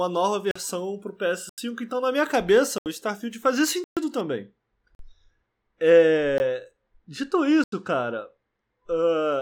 nova versão pro PS5. Então, na minha cabeça, Starfield fazia sentido também. É... Dito isso, cara, uh,